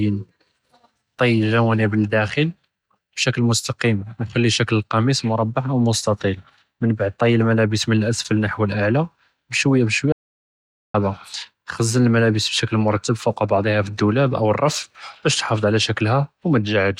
טי אלג'ואנב ללדאخل בשִכּל מֻסתקים ו חְלִי שִכּל אלקמיץ מֻרבַּע אוא מֻסתטִיל، מן בעדא טי אלמלאבס מן אלאסְפל נחו אלאַעלא בשוויה בשוויה ללרקבה، חְזֵן אלמלאבס פי שִכּל מֻרתבּ פוק בעְדהא פי אִלדולאב אוא אלרף באש תחאפס עלא שִכּלהא ו מא תתג'עדש.